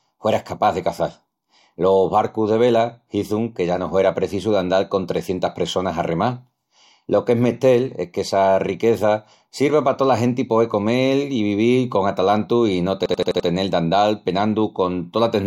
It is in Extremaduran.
huera escapás de caçal. Los barcus de vela hizun que ya no huera precisu d'andal con trecientas pressonas a remal. Lo qu'es mestel es que essa riqueza sirva pa tola genti poel comel i vivil con atalantu i no tenel d'andal penandu con tola